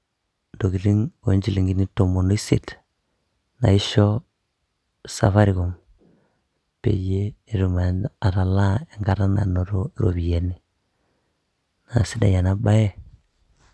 intokitin onchilingini tomon oisiet naisho safaricom peyie etum atalaa enkata nanoto iropiyiani naa sidai ena baye